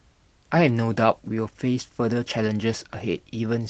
I have no doubt we will face further challenges ahead even